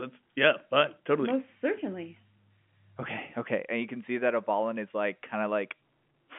that's yeah, fine, totally. Most certainly. Okay, okay. And you can see that Avalon is like kind of like